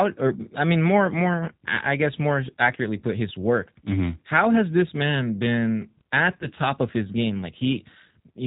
or I mean more more I guess more accurately put his work. Mm-hmm. How has this man been at top of his game? Like he you